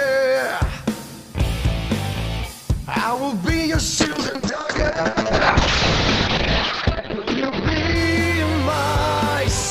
your shield and dagger? Will you be my sword?